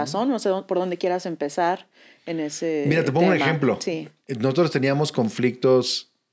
corazón. No sé por dónde quieras empezar en ese. Mira, te pongo un ejemplo. Nosotros teníamos conflictos